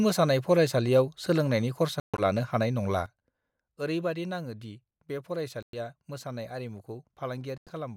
मोसानाय फरायसालियाव सोलोंनायनि खर्साखौ लानो हानाय नंला! ओरैबादि नाङो दि बे फरायसालिआ मोसानाय आरिमुखौ फालांगियारि खालामबाय!